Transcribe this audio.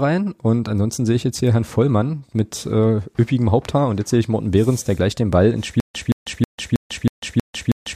rein. Und ansonsten sehe ich jetzt hier Herrn Vollmann mit äh, üppigem Haupthaar und jetzt sehe ich Morten Behrens, der gleich den Ball ins Spiel